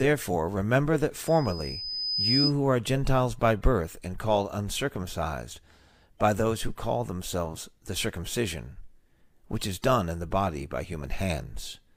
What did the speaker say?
Therefore, remember that formerly, you who are Gentiles by birth and called uncircumcised, by those who call themselves the circumcision, which is done in the body by human hands.